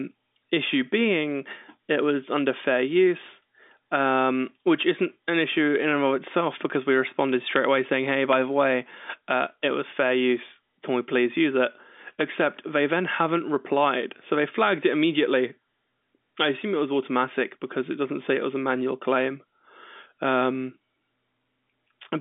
issue being, it was under fair use, um, which isn't an issue in and of itself because we responded straight away saying, hey, by the way, uh, it was fair use. Can we please use it? Except they then haven't replied. So they flagged it immediately. I assume it was automatic because it doesn't say it was a manual claim. Um,